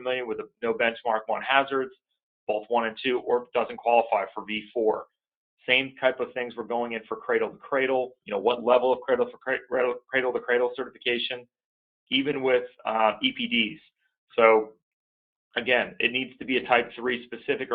million with a, no benchmark, one hazards both 1 and 2, or doesn't qualify for V4. Same type of things we're going in for cradle to cradle, you know, what level of cradle, for cradle, cradle to cradle certification, even with uh, EPDs. So again, it needs to be a type 3 specific